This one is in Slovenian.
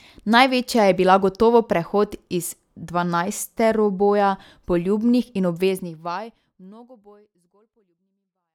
Največja je bila gotovo prehod iz dvanajsteroboja poljubnih in obveznih vaj v mnogoboj z zgolj poljubnimi